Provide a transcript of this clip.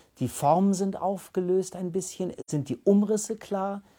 die Formen sind aufgelöst ein bisschen, es sind die Umrisse klar,